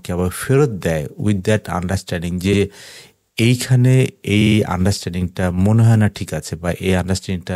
আবার ফেরত দেয় উইথ দ্যাট আন্ডারস্ট্যান্ডিং যে এইখানে এই আন্ডারস্ট্যান্ডিংটা মনে হয় না ঠিক আছে বা এই আন্ডারস্ট্যান্ডিংটার